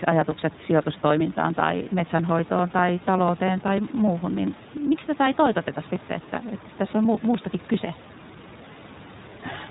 ajatukset sijoitustoimintaan tai metsänhoitoon tai talouteen tai muuhun, niin miksi tätä ei toitoteta sitten, että, että tässä on mu- muustakin kyse?